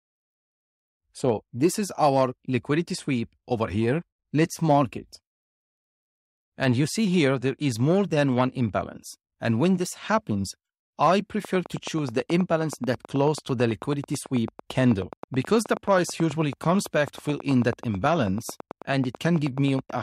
So this is our liquidity sweep over here. Let's mark it. And you see here, there is more than one imbalance. And when this happens, I prefer to choose the imbalance that close to the liquidity sweep candle because the price usually comes back to fill in that imbalance and it can give me a